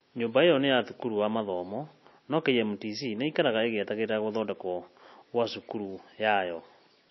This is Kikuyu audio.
Nyũmba ĩyo nĩ ya thukuru wa mathomo no KMTC nĩ ĩĩikaragia ĩgĩetagĩrĩra gũthondekwo kwa cukuru yayo.